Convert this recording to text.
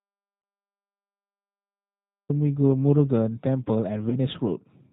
Arulmigu Murugan Temple and Venus Road